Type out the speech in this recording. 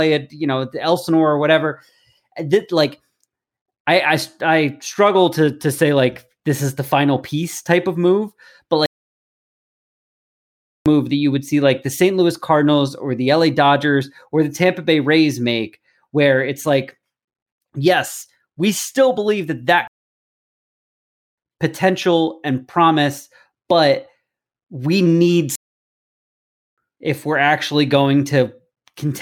at, you know, Elsinore or whatever. Like, I, I I struggle to to say like this is the final piece type of move, but like move that you would see like the St. Louis Cardinals or the LA Dodgers or the Tampa Bay Rays make, where it's like, yes, we still believe that that potential and promise, but we need if we're actually going to